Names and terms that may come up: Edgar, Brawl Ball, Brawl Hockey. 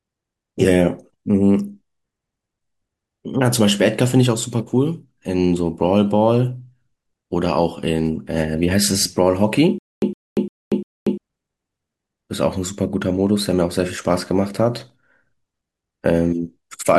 Ja, ja. Mhm. Ja, zum Beispiel Edgar finde ich auch super cool. In so Brawl Ball oder auch in, äh, wie heißt es, Brawl Hockey. Ist auch ein super guter Modus, der mir auch sehr viel Spaß gemacht hat. Ähm, vor